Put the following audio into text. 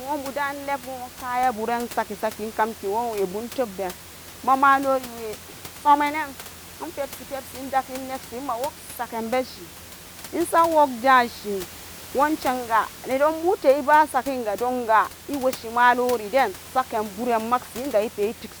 kwobudan inleb gwo kaya budan isaki saki ikamki gwowebu inbubben, mamaloriwo somennan ipepsi pepsi indagi inigsi ma wogsakan beshi insak wig da shini wuncenga nedonbuta ibasaginga donga iwoshi malori dan sakem buren magsinga ipe, higsi